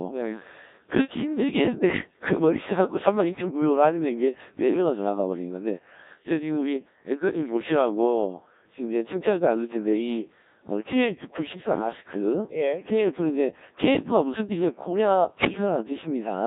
네. 그렇게 힘들게 내, 그 머리 써 갖고 32,900원 만 할인된 게 4배가 더 나가 버린 건데 제가 지금 우리 앵커님 보시라고 지금 이제 청취자들도 안들 텐데 이 어, KF94 마스크. 예. KF는 이제 KF가 무슨 뜻이냐? 코리아 필터라는 뜻입니다.